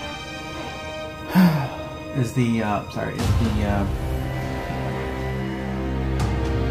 is the uh, sorry is the uh,